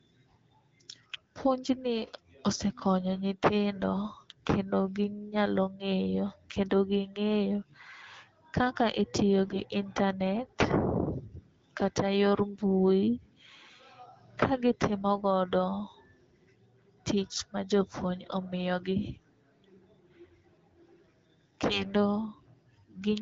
Puonj ni osekonyo nyithindo kendo ginyalo ng'eyo kendo ging'eyo kaka e tiyo gi internet kata yor mbui kagitimogodo tich ma jopuonj omiyogi. Kendo